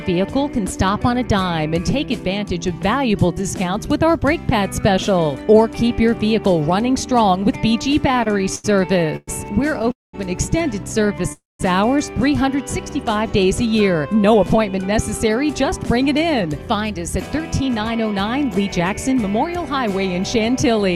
vehicle can stop on a dime and take advantage of valuable discounts with our brake pad special. Or keep your vehicle running strong with BG battery service. We're open extended service hours 365 days a year. No appointment necessary, just bring it in. Find us at 13909 Lee Jackson Memorial Highway in Chantilly.